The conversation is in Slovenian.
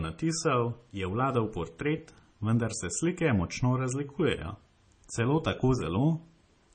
ponatisov je Vladov portret, vendar se slike močno razlikujejo, celo tako zelo,